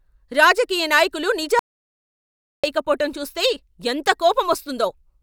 రాజకీయ నాయకులు నిజాయితీతో చేయకపోవటం చూస్తే ఎంత కోపమొస్తుందో.